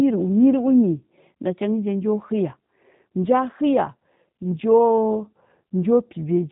mirəu mirəu ni, nachangə ja njo həya, nja həya njo njo pibiya